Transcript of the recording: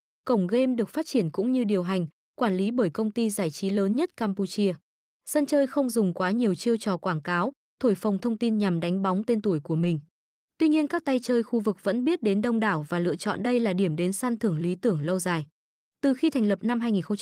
Cổng game được phát triển cũng như điều hành, quản lý bởi công ty giải trí lớn nhất Campuchia. Sân chơi không dùng quá nhiều chiêu trò quảng cáo, thổi phồng thông tin nhằm đánh bóng tên tuổi của mình. Tuy nhiên các tay chơi khu vực vẫn biết đến đông đảo và lựa chọn đây là điểm đến săn thưởng lý tưởng lâu dài. Từ khi thành lập năm